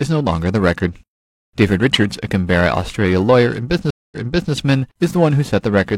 is no longer the record. David Richards, a Canberra, Australia lawyer and businessman, is the one who set the record